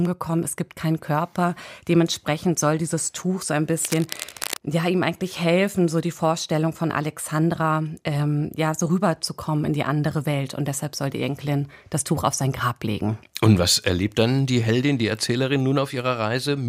umgekommen. Es gibt keinen Körper. Dementsprechend soll dieses Tuch so ein bisschen ja, ihm eigentlich helfen, so die Vorstellung von Alexandra, ähm, ja, so rüberzukommen in die andere Welt. Und deshalb soll die Enkelin das Tuch auf sein Grab legen. Und was erlebt dann die Heldin, die Erzählerin nun auf ihrer Reise